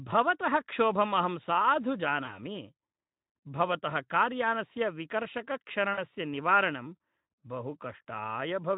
भवतः क्षोभम् अहं साधु जानामि, भवतः कार्यानस्य विकर्षकक्षरणस्य निवारणं बहु कष्टाय भवेत्।